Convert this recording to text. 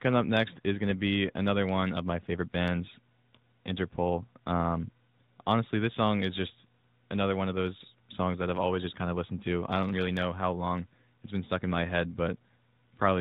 Coming up next is going to be another one of my favorite bands, Interpol. Um, honestly, this song is just another one of those songs that I've always just kind of listened to. I don't really know how long it's been stuck in my head, but probably